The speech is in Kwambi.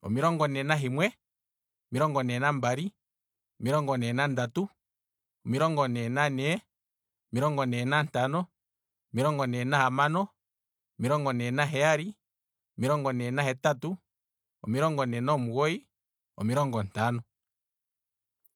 omilongo ne nahimwe, omilongo ne nambali, omilongo ne nandatu, omilongo ne nane, omilongo ne nantano, omilongo ne nahamano, omilongo ne naheyali, omilongo ne nahetatu, omilongo ne nomugoyi, omilongo ntano,